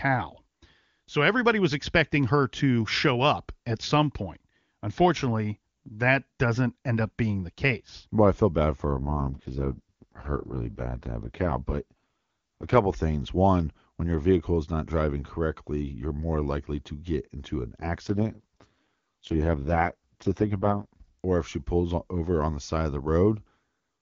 cow. So everybody was expecting her to show up at some point. Unfortunately, that doesn't end up being the case. Well, I feel bad for her mom because that would hurt really bad to have a cow. But a couple things. One, when your vehicle is not driving correctly, you're more likely to get into an accident so you have that to think about. Or if she pulls over on the side of the road,